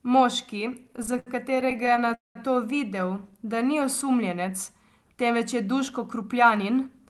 Moški, za katerega je nato videl, da ni osumljenec, temveč je Duško Krupljanin,